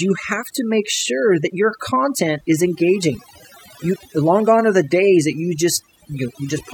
you have to make sure that your content is engaging. You long gone are the days that you just you you just